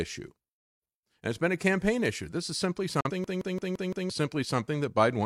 issue. And it's been a campaign issue. This is simply something is simply something that Biden